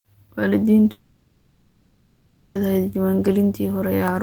Waalidiintu leedahay diiwaangelinta hore ee